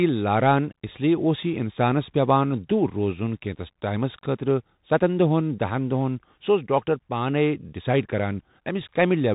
لاران اس لیے اوس یہِ اِنسانس پیوان دوٗر روزُن کینٚژَھس ٹایمَس خٲطرٕ سَتن دۄہَن دہَن دۄہَن سُہ اوس ڈاکٹر پانے ڈِسیڑ کران أمِس کَمہِ لیولہِ